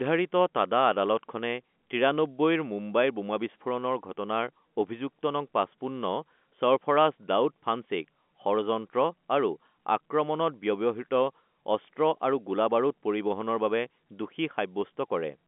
নিৰ্ধাৰিত টাডা আদালতখনে '৯৩ মুম্বাই বোমা বিস্ফোৰণৰ ঘটনাৰ অভিযুক্ত নং ৫৫, সৰফৰাজ দাউদ ফান্সেক, ষড়যন্ত্ৰ আৰু আক্ৰমণত ব্যৱহৃত অস্ত্ৰ আৰু গোলাবাৰুদ পৰিবহণৰ বাবে দোষী সাৱ্যস্ত কৰে।